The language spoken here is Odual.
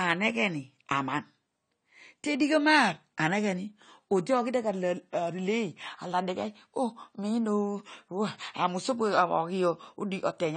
anegheni aroah tedighoroaar anegheni odi oghidio arolareleer ameghel roiioh aaroi usupose oghi odi oteny